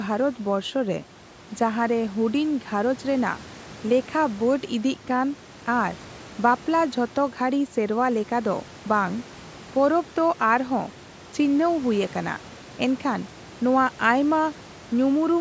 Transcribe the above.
ᱵᱷᱟᱨᱚᱛ ᱵᱚᱨᱥᱚᱨᱮ, ᱡᱟᱦᱟᱸᱨᱮ ᱦᱩᱰᱤᱧ ᱜᱷᱟᱸᱨᱚᱧᱡᱽ ᱨᱮᱱᱟᱜ ᱞᱮᱠᱷᱟ ᱵᱟᱹᱰ ᱤᱫᱤᱜ ᱠᱟᱱ ᱟᱨ ᱵᱟᱯᱞᱟ ᱡᱷᱚᱛᱚ ᱜᱷᱟᱹᱲᱤ ᱥᱮᱨᱣᱟ ᱞᱮᱠᱟᱫᱚ ᱵᱟᱝ, ᱯᱚᱨᱚᱵ ᱫᱚ ᱟᱨᱦᱚᱸ ᱪᱤᱱᱦᱟᱹᱣ ᱦᱩᱭ ᱟᱠᱟᱱᱟ, ᱮᱱᱠᱷᱟᱱ ᱱᱚᱣᱟ ᱟᱭᱢᱟ ᱧᱩᱢᱩᱨᱩᱢ